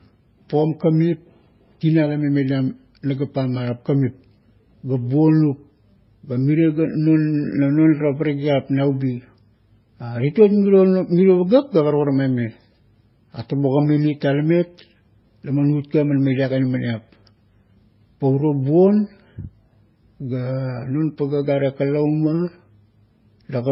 Pam kamip, tinan la me meliam nagap pam marap kamip, ga bonup, ga mirie ara parakiap naubi. Tituot, miro, non, miro pagap ga karukara aime. Atabo kamin it talamet, laman ut ka men melia ga inaminiap pa uro buon, ga non paga gare kalauma la